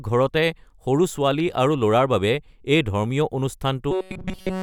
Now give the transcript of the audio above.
ঘৰতে, সৰু ছোৱালী আৰু ল’ৰাৰ বাবে এই ধৰ্মীয় অনুষ্ঠানটো এক বিশেষ